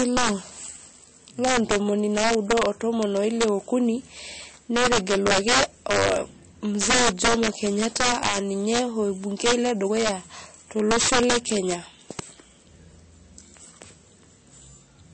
lo ntomoni naudo otomon oile okuni netegeluaki o mzee jomo kenyata aa ninye orbungei ledukuya tolosho le kenya.